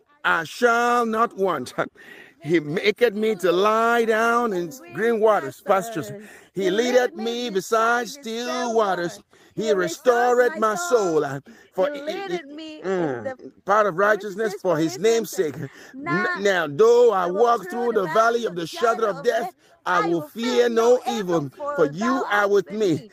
I shall not want. He maketh me to lie down in green waters, pastures. He leadeth me beside still waters. He restored my soul. For he leadeth me mm, part of righteousness for his name's sake. Now, though I walk through the valley of the shadow of death, I will fear no evil, for you are with me.